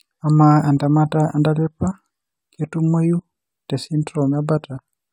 Amaa entemata entalipa ketumoyu tesindirom eBartter?